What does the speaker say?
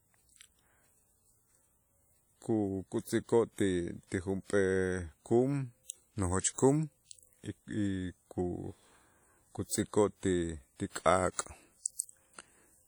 ku- kutz'ikoo' ti- ti junp'ee k'um nojoch k'um y ku- kutz'ikoo' ti- ti k'aak'